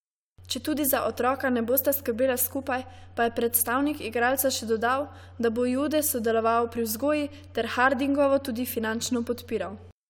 Četudi za otroka ne bosta skrbela skupaj, pa je predstavnik igralca še dodal, da bo Jude sodeloval pri vzgoji, ter Hardingovo tudi finančno podpiral.